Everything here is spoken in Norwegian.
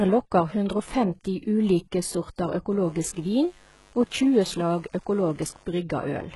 lokkar 150 ulike sortar økologisk vin og 20 slag økologisk brygga øl.